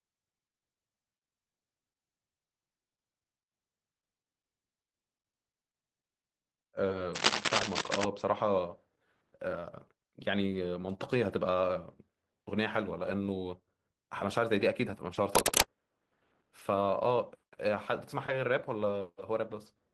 آه فاهمك اه بصراحه آه يعني منطقيه هتبقى اغنيه حلوه لانه مشاعر زي دي اكيد هتبقى مشاعر صادقه فاه آه، آه، حد بتسمع حاجه غير الراب ولا هو راب بس